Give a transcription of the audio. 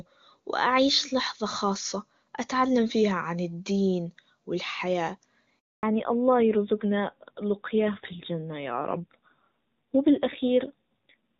وأعيش لحظة خاصة, أتعلم فيها عن الدين, والحياة, يعني الله يرزقنا لقياه في الجنة يا رب, وبالأخير,